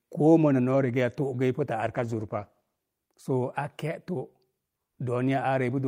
koo mona noo rigeya, to'gə i arka zurpa. Soo a ke'to, dooni a arə ipu